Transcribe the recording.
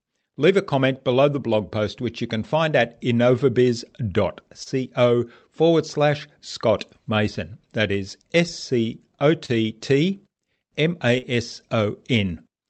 Leave a comment below the blog post, which you can find at innovabiz.co forward slash Scott Mason. That is S C O T T M A S O N.